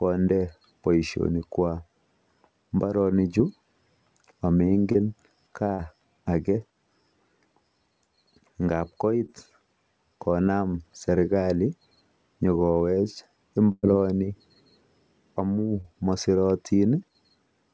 kondei boishonikwak mbaronichu a moingen kaa ake ngap koit konam serkali nyokowech mbarenichu ngap mosironitin